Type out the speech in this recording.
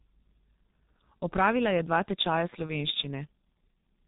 Opravila je dva tečaja slovenščine.